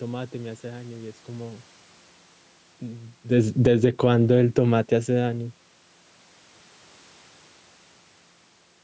tomate me hace daño y es como, "Mm, ¿des- ¿desde cuándo el tomate hace daño?